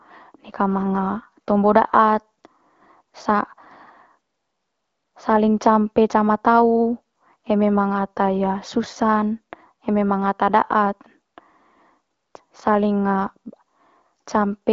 neka manga tombo daat, sa- saling campe cama tau, eme manga ata susa'n, eme manga ata daat saling campe